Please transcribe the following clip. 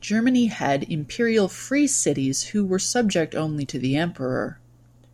Germany had Imperial Free Cities, who were subject only to the Emperor.